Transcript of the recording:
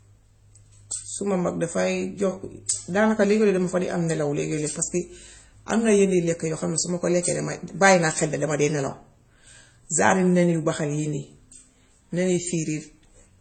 suma mag defaay jog daanaka léegi-lee duma fa dee am nelaw léegi-lee paski am na yenn lekk su ma ko lekkee damay bàyyi naa xel ni dama dee nelaw. Genre i neni baxal yii nii. neni firiir,